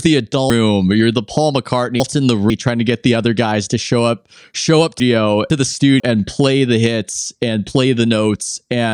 the adult in the room. You're the Paul McCartney trying to get the other guys to show up, show up to the studio and play the hits and play the notes, and